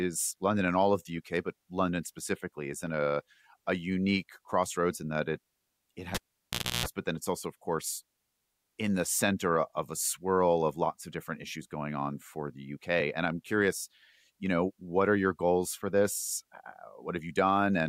is London and all of the UK, but London specifically is in a, a unique crossroads in that it, it has but then it's also, of course, in the center of a swirl of lots of different issues going on for the UK. And I'm curious, you know, what are your goals for this? Uh, what have you done? And,